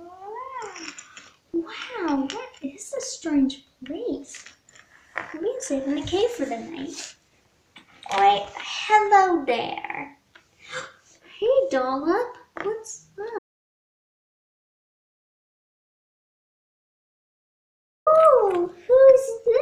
wow, what is a strange place? We've been in a cave for the night. Wait, hello there all up? What's oh, who's